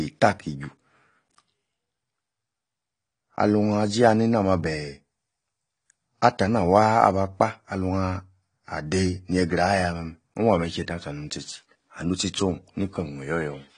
keh-eita aki-ju alu-ah-zi yah nini nah-mah beeeh attah-nah-wah aba, kpa nua-adei-nie-gra ah-yah-meh, omua chie-tah ahm-tchi-tchi, ano-tchi-tchohn nikon-oyor-yor-meh